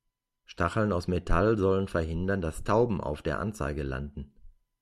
Stacheln aus Metall sollen verhindern, dass Tauben auf der Anzeige landen.